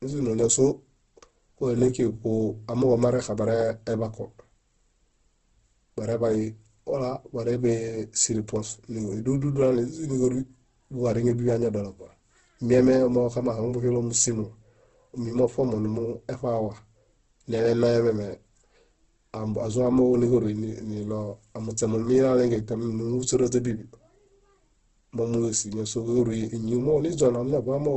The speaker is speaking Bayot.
músimo áso kíġuneki amooġo marexabareḃako. bareḃai ola, bareḃai síripuos. Edodulu dúlu anizizim níġarui, biḃariŋe bíḃi añalova. Miamie omooġo oxamohaŋu buhilo mómusimo, mimoṗomo nimueṗawa. Wainamieme ázoamooġo níġarui niɭotami muśemumilalengen nimuhuśírande bíḃi. mómusino ñásoniġarui íñiġumooġo niźon amiñavaamooġo